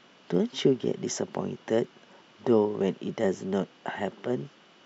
don't you get disappointed though when IT does not happen